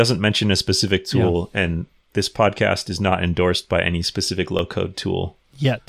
doesn't mention a specific tool yeah. and this podcast is not endorsed by any specific low code tool yet.